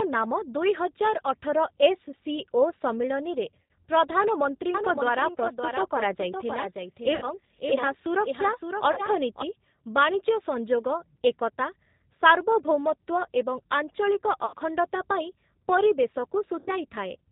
ନାମ ଦୁଇହଜାର ଅଠର ଏସ୍‌.ସି.ଓ. ସମ୍ମିଳନୀରେ ପ୍ରଧାନମନ୍ତ୍ରୀଙ୍କ ଦ୍ୱାରା ପ୍ରସ୍ତୁତ କରାଯାଇଥିଲା ଏବଂ ଏହା ସୁରକ୍ଷା, ଅର୍ଥନୀତି, ବାଣିଜ୍ୟ ସଂଯୋଗ, ଏକତା, ସାର୍ବଭୌମତ୍ଵ ଏବଂ ଆଞ୍ଚଳିକ ଅଖଣ୍ଡତା ପାଇଁ ପରିବେଶକୁ ସୂଚାଇ ଥାଏ ।